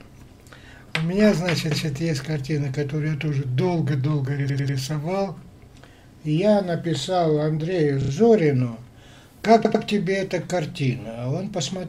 У меня, значит, есть картина, которую я тоже долго-долго рисовал. я написал Андрею Зорину, как тебе эта картина? А он посмотрел